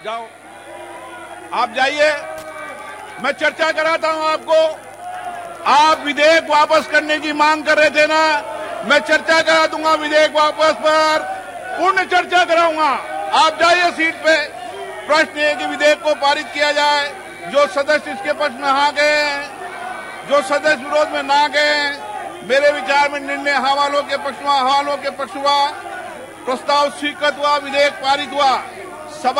जाओ आप जाइए मैं चर्चा कराता हूँ आपको आप विधेयक वापस करने की मांग कर रहे थे ना मैं चर्चा करा दूंगा विधेयक वापस पर पूर्ण चर्चा कराऊंगा आप जाइए सीट पे प्रश्न ये कि विधेयक को पारित किया जाए जो सदस्य इसके पक्ष में हा गए जो सदस्य विरोध में ना गए मेरे विचार में निर्णय हवालों के पक्ष हुआ हवालों के पक्ष हुआ प्रस्ताव स्वीकृत हुआ विधेयक पारित हुआ सभा